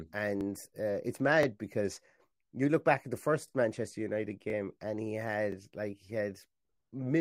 and uh, it's mad because you look back at the first Manchester United game and he had like he had minimal